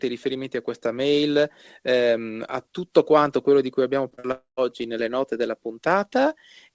riferimenti a questa mail, ehm, a tutto quanto quello di cui abbiamo parlato oggi nelle note della puntata